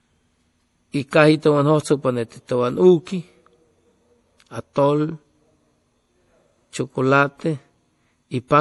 y caji tʉwan jʉjchʉcpa nete tʉwan uqui atol, chuculate y pan